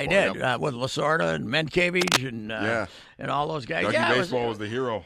baseball, I did yeah. Uh, with Lasorda and Mientkiewicz and uh, yeah. and all those guys. yeah, baseball was, was, the hero.